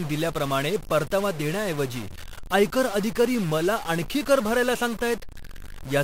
दिल्याप्रमाणे परतावा देण्याऐवजी आयकर अधिकारी मला आणखी कर भरायला सांगताहेत